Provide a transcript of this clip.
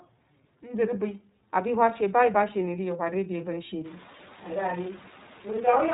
mzəg rig bəi a bəi whad she bah shee a nang rig yag whai are bəa bani she ri ayah yai wuunzaa yiyah